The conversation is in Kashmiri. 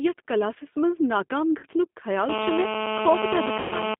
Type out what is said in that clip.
یتھ کلاسس منٛز ناکام گژھنک خیال چھ مےٚ خوفزدٕ کران۔